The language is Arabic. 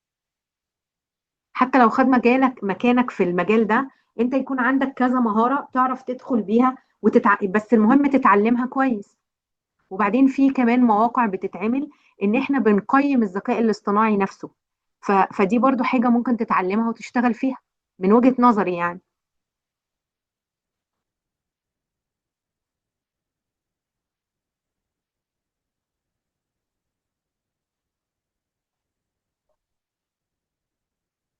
حتى لو خد مجالك مكانك في المجال ده انت يكون عندك كذا مهارة تعرف تدخل بيها وتتع... بس المهم تتعلمها كويس وبعدين في كمان مواقع بتتعمل ان احنا بنقيم الذكاء الاصطناعي نفسه ف... فدي برضو حاجة ممكن تتعلمها وتشتغل فيها من وجهة نظري يعني